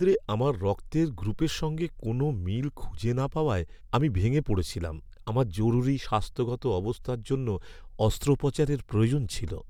আমার রক্তের গ্রুপের সঙ্গে কোনও মিল খুঁজে না পাওয়ায় আমি ভেঙে পড়েছিলাম। আমার জরুরি স্বাস্থ্যগত অবস্থার জন্য অস্ত্রোপচারের প্রয়োজন ছিল।